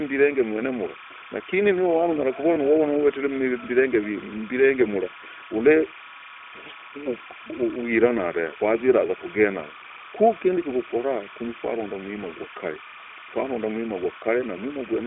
mmbirenge mwene mura lakini niva wari unyara kovora uvitiri mmbirenge mra ole uh uh wirana dave waziraza kugeneyago. ku kindu chokora kunyi kwaronda mwima gwakare. kwaronda mwima gwa kare numwima